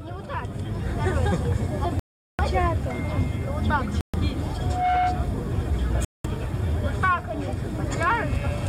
Не вот так. Запечатан. Вот так. Вот так они цепляют.